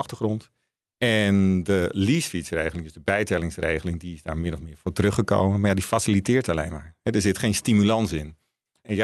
achtergrond. En de leasefietsregeling, dus de bijtellingsregeling, die is daar min of meer voor teruggekomen. Maar ja, die faciliteert alleen maar. Hè, er zit geen stimulans in. En